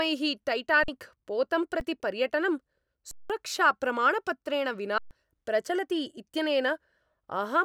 Titanic पोतं प्रति पर्यटनं, सुरक्षाप्रमाणपत्रेण विना प्रचलति इत्यनेन अहम्